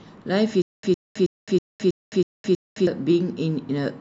life being in in